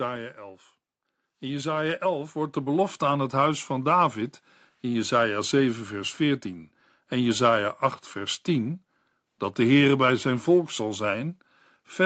Jesaja 11. In Jesaja 11 wordt de belofte aan het huis van David in Jesaja 7 vers 14 en Jesaja 8 vers 10 dat de Heere bij zijn volk zal zijn, verder